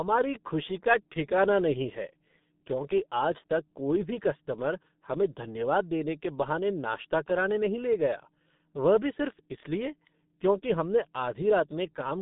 हमारी खुशी का ठिकाना नहीं है, क्योंकि आज तक कोई भी कस्टमर हमें धन्यवाद देने के बहाने नाश्ता कराने नहीं ले गया, वह भी सिर्फ इसलिए, क्योंकि हमने आधी रात में काम